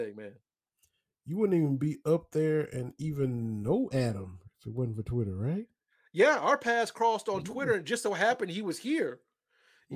thing, man you wouldn't even be up there and even know Adam if it wasn't for Twitter, right? Yeah, our paths crossed on Twitter, and just so happened he was here.